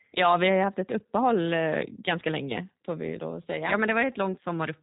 Ja, vi har ju haft ett uppehåll eh, ganska länge får vi då säga. Ja, men det var ett långt sommaruppehåll,